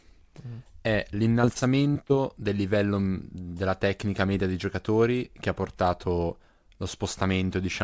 mm. è l'innalzamento del livello mm, della tecnica media dei giocatori che ha portato lo spostamento, diciamo,